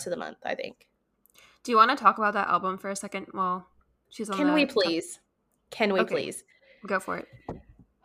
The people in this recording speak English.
of the month. I think. Do you want to talk about that album for a second? Well, she's on. Can the- we please? Can we okay. please? Go for it.